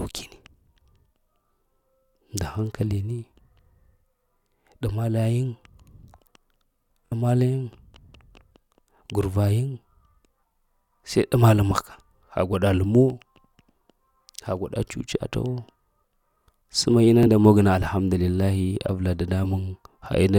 zuɗukini, nda hankalini ɗamala yiŋ. Ɗamal yini gurvayin seh ɗa mal mahga, ha gwaɗa lem wo, ha gwaɗa cucata wo səma inunda mog na ɗa alhamdulillahi avla dadamuŋ, ha inu